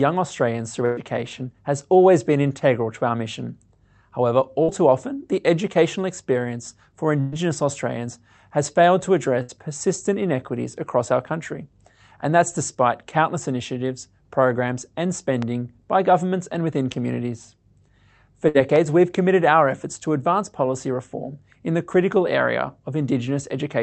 young Australians through education has always been integral to our mission. However, all too often, the educational experience for Indigenous Australians has failed to address persistent inequities across our country. And that's despite countless initiatives, programs, and spending by governments and within communities. For decades, we've committed our efforts to advance policy reform in the critical area of Indigenous educational